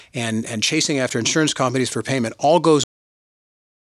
and, and chasing after insurance companies for payment, all goes